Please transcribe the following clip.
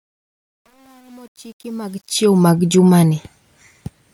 Wee olang' mochiki mag chiew mag juma ni